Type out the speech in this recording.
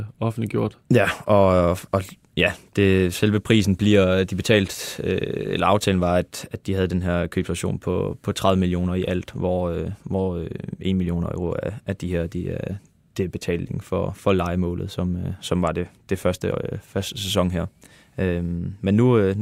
offentliggjort? Ja, og, og ja, det, selve prisen bliver, de betalt, øh, eller aftalen var, at, at de havde den her købsversion på, på 30 millioner i alt, hvor, øh, hvor øh, 1 million euro af, af de her, de er, det betaling for, for legemålet, som, øh, som var det, det første, øh, første sæson her. Øh, men nu, øh, nu